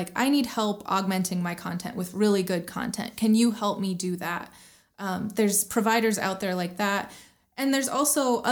like i need help augmenting my content with really good content can you help me do that um, there's providers out there like that and there's also